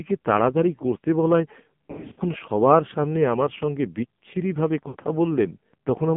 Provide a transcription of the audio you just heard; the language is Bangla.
তাড়াতাড়ি করতে বলায় উনি যখন সবার সামনে আমার সঙ্গে বিচ্ছিরিভাবে কথা বললেন, তখন